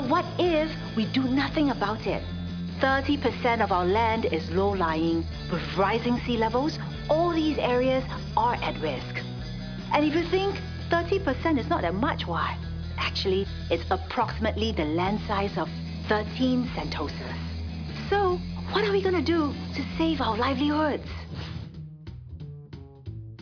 what if we do nothing about it? 30% of our land is low-lying. With rising sea levels, all these areas are at risk. And if you think 30% is not that much, why? Actually, it's approximately the land size of 13 Sentosas. So, what are we gonna do to save our livelihoods?